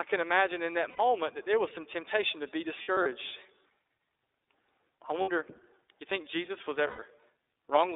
I can imagine in that moment that there was some temptation to be discouraged. I wonder, you think Jesus was ever wrongly